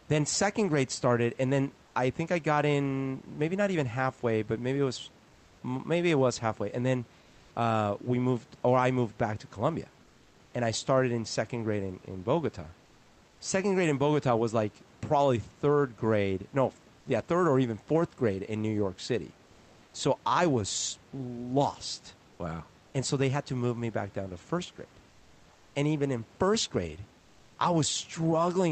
Then second grade started, and then I think I got in maybe not even halfway, but maybe it was maybe it was halfway, and then uh, we moved or I moved back to Colombia, and I started in second grade in, in Bogota. Second grade in Bogota was like probably third grade, no, yeah, third or even fourth grade in New York City. So I was lost. Wow. And so they had to move me back down to first grade. And even in first grade, I was struggling